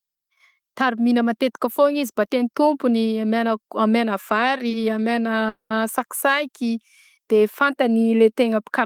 tarimina matetika foagnany izy batain'ny tompony ameana ameana vary ameana sakisaky de fantany ilay tegna